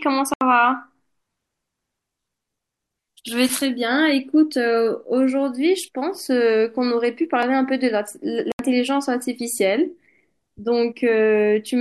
comment ça va? Je vais très bien. Écoute, euh, aujourd'hui, je pense euh, qu'on aurait pu parler un peu de l'art- l'intelligence artificielle. Donc, euh, tu